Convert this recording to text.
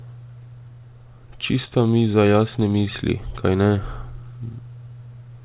Čista miza jasne misli, kajne?